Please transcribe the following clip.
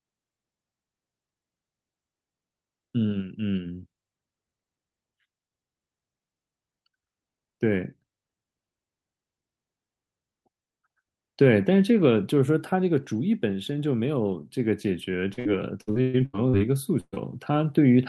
嗯嗯，对。对，但是这个就是说，他这个主意本身就没有这个解决这个投资移民朋友的一个诉求，他对于他